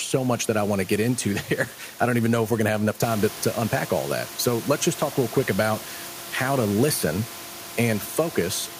so much that I want to get into there. I don't even know if we're going to have enough time to, to unpack all that. So let's just talk real quick about how to listen and focus